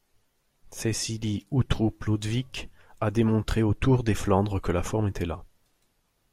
Cecilie Uttrup Ludwig a démontré au Tour des Flandres que la forme était là.